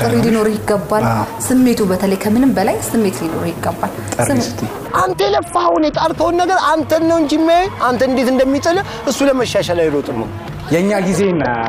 ጥሪ ሊኖር ይገባል። ስሜቱ በተለይ ከምንም በላይ ስሜት ሊኖር ይገባል። አንተ የለፋኸውን የጣርከውን ነገር አንተን ነው እንጂ የሚያየን አንተ እንዴት እንደሚጥል እሱ ለመሻሻል አይሮጥም። የእኛ ጊዜ